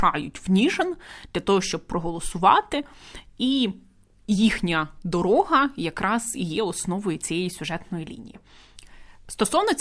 вирушають в Ніжин для того, щоб проголосувати, і їхня дорога якраз і є основою цієї сюжетної лінії. Стосовно